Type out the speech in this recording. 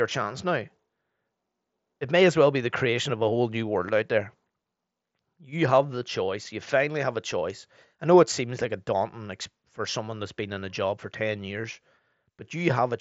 chance now. It may as well be the creation of a whole new world out there. You have the choice. You finally have a choice. I know it seems like a daunting ex- for someone that's been in a job for 10 years, but you have a